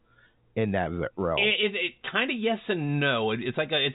in that realm. It, it, it kind of yes and no. It, it's like a, it's